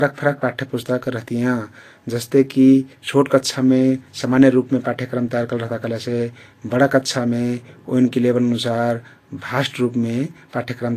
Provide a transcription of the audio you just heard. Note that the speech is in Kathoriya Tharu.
फरक फरक पाठ्य पुस्तक रहतियाँ । जस्तेकी छोट कक्षामे समान्य रुपमे पाठ्यक्रम तयार करल रहता कहलेसे बडा कक्षामे ओइनके लेबल अनुसार भाष्ट रुपमे पाठ्यक्रम